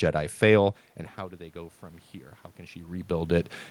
Jedi fail? And how do they go from here? How can she rebuild it in a